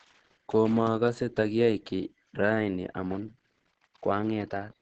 Komakase takiyai ki raini amun kwaang'etat